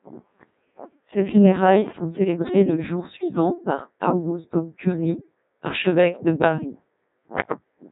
Ses funérailles sont célébrées le jour suivant par Augusto Curi, archevêque de Bari.